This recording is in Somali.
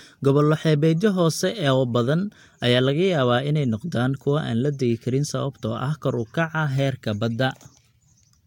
Gobollo xeebeedyo hoose oo badan ayaa laga yaabaa inay noqdaan kuwo aan la degi karin sababtoo ah kor u kaca heerka badda.